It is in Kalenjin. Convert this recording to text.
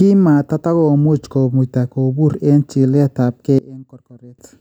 Kimatatakomuche komuyta kobuur eng chileetabke eng korkoret